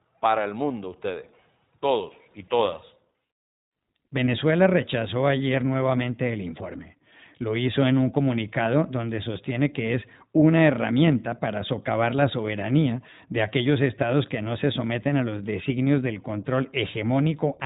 para el mundo ustedes, todos y todas. Venezuela rechazó ayer nuevamente el informe. Lo hizo en un comunicado donde sostiene que es una herramienta para socavar la soberanía de aquellos estados que no se someten a los designios del control hegemónico